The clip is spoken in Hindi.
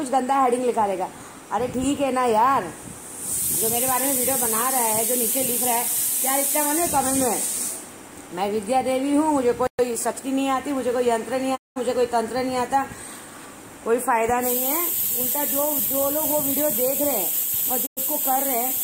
कुछ गंदा हेडिंग लिखा देगा अरे ठीक है ना यार जो मेरे बारे में वीडियो बना रहा है जो नीचे लिख रहा है यार इतना मैंने कमेंट में मैं विद्या देवी हूँ मुझे कोई शक्ति नहीं आती मुझे कोई यंत्र नहीं मुझे कोई तंत्र नहीं आता कोई फायदा नहीं है उल्टा जो जो लोग वो वीडियो देख रहे हैं और जो उसको कर रहे हैं